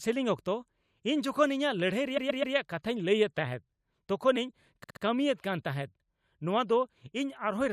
Counselling ᱚᱠᱛᱚ ᱤᱧ ᱡᱚᱠᱷᱚᱱ ᱤᱧᱟᱹᱜ ᱞᱟᱹᱲᱦᱟᱹᱭ ᱨᱮᱭᱟᱜ ᱠᱟᱛᱷᱟᱧ ᱞᱟᱹᱭ ᱮᱫ ᱛᱟᱦᱮᱸᱫ ᱛᱚᱠᱷᱚᱱᱤᱧ ᱠᱟᱹᱢᱤᱭᱮᱫ ᱠᱟᱱ ᱛᱟᱦᱮᱸᱫ ᱾ ᱱᱚᱶᱟ ᱫᱚᱯ ᱤᱧ ᱟᱨᱦᱚᱭ